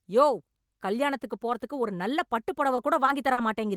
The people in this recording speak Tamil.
யோவ், கல்யாணத்துக்கு போறதுக்கு ஒரு நல்ல பட்டு பொடவக் கூட வாங்கி தர மாட்டேங்கறயே.